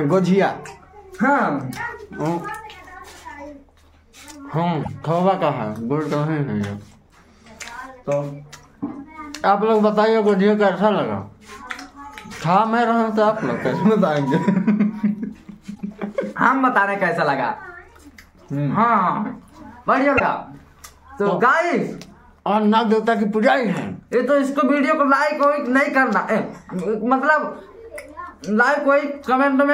हैं गोजिया हाँ हाँ थोबा हाँ, का है गोल तो है नहीं है तो आप लोग बताइए गोजिया कैसा अच्छा लगा था मैं रहा तो आप लोग कैसे बताएंगे हम बता रहे कैसा लगा हम्म। हाँ, हाँ बढ़िया लगा तो, तो गाइस और नाग देवता की पूजा ही है ये तो इसको वीडियो को लाइक वाइक नहीं करना ए, मतलब लाइक कोई कमेंट